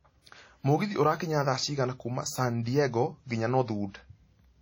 mũgithi ũrakinya thaa cigana kuuma San Diego nginya north hwood